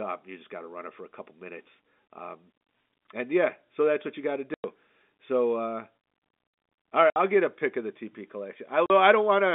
up. You just got to run it for a couple minutes. Um, and yeah, so that's what you got to do. So uh, all right, I'll get a pick of the TP collection. I I don't want to.